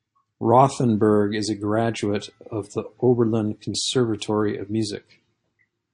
Rothenberg is a graduate of the Oberlin Conservatory of Music.